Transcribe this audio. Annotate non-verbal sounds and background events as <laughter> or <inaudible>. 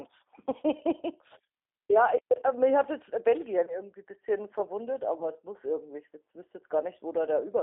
<laughs> Ja, ich, äh, mich hat jetzt Belgien irgendwie ein bisschen verwundert, aber es muss irgendwie, ich wüs wüsste jetzt gar nicht, wo da der